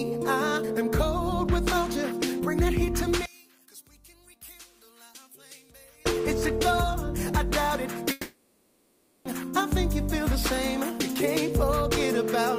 I am cold without you. Bring that heat to me, cause we can rekindle our flame, babe. Is it gone? I doubt it, listening. I think you feel the same. You can't forget about